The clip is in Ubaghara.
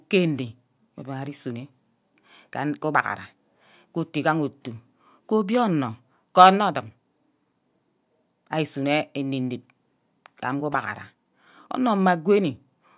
ukende mme oven ari sune ke ubaghara ke otu-igaha otu, ke obio onor ke onor odum, ari isune ene-nep gam ge ugbaghara, onor mma gwoni